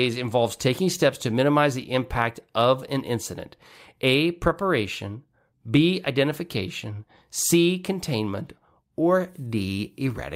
involves taking steps to minimize the impact of an incident? A, preparation, B, identification, C, containment, or D,